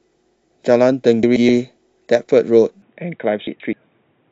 Jalan Tenggiri Deptford Road and Clive Street